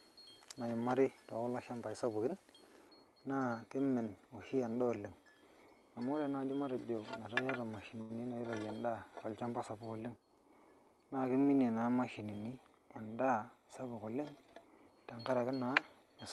nayimari tekulo shambai sapukin naa kimin oshi endaa oleng amu ore naaji tenaa eyaata mashinini naitayu endaa tolchamba sapuk oleng naa kimie naa mashinini endaa sapuk oleng tenkaraki